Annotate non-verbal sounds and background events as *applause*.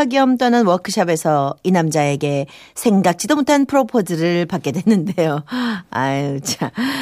겸 떠난 워크숍에서 이 남자에게 생각지도 못한 프로포즈를 받게 됐는데요. *laughs* 아유, 참.